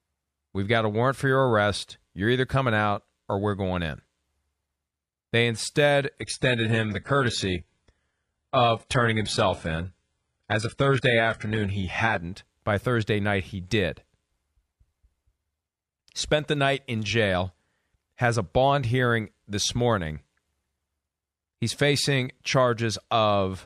We've got a warrant for your arrest. You're either coming out or we're going in. They instead extended him the courtesy of turning himself in. As of Thursday afternoon, he hadn't. By Thursday night, he did. Spent the night in jail, has a bond hearing this morning. He's facing charges of